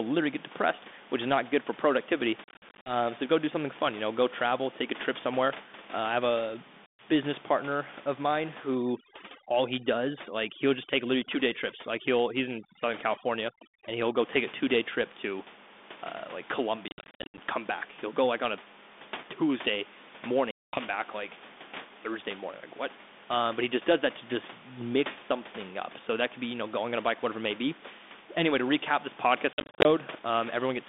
literally get depressed, which is not good for productivity. Um, so go do something fun. You know, go travel, take a trip somewhere. Uh, I have a business partner of mine who all he does like he'll just take literally two day trips. Like he'll he's in Southern California and he'll go take a two day trip to uh, like Colombia and then come back. He'll go like on a Tuesday morning come back like Thursday morning. Like what? Um, but he just does that to just mix something up. So that could be you know going on a bike, whatever it may be. But anyway, to recap this podcast episode, um, everyone gets